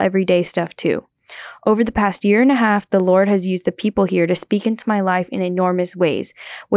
everyday stuff too. Over the past year and a half, the Lord has used the people here to speak into my life in enormous ways, which